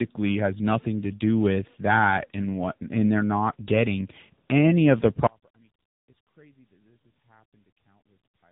has nothing to do with that, and what, and they're not getting any of the proper.